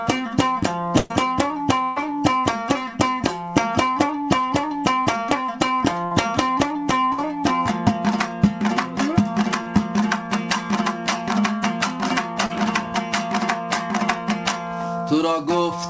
را گفتم